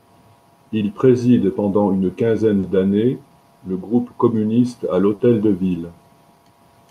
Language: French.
Il préside pendant une quinzaine d’années le groupe communiste à l'Hôtel de ville.